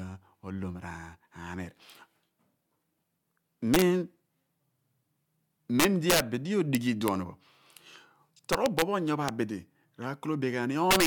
olhom r'anir. men men di abidi odighi iduon pho torobo onyo pho abidi r'aakolobian ghan ni